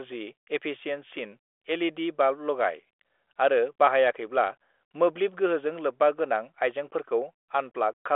energy एफिसियेन्टसिन LED bulb लागाय, आरो बाहायाखैब्ला मोब्लिब गोहोजों लोब्बा गोनां आयजेंफोरखौ आनप्लाग